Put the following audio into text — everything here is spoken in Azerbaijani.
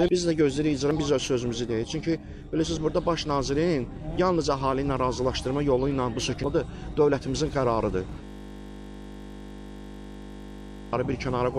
Biz də gözləyirik icra çıxsın, biz öz sözümüzü deyək. Çünki bilirsiniz, burada baş nazirin yalnız əhali ilə razılaşdırma yolu ilə bu söküntü olunmalıdır. Dövlətimizin qərarıdır qərarı bir kənara